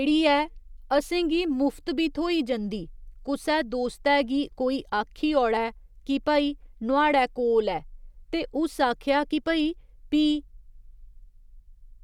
जेह्ड़ी ऐ असेंगी मुफ्त बी थ्होई जंदी कुसै दोस्तै गी कोई आक्खी औड़ै कि भई नुहाड़ै कोल ऐ ते उस आखेआ कि भई पी.